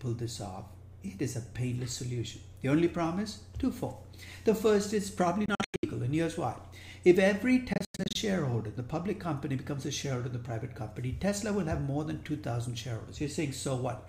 pull this off, it is a painless solution. The only promise? Twofold. The first is probably not legal, and here's why. If every Tesla shareholder, the public company becomes a shareholder of the private company, Tesla will have more than 2,000 shareholders. You're saying, so what?